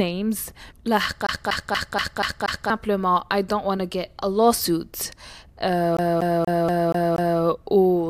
names لحقاش simplement I don't want to get a lawsuit. Uh, وصافي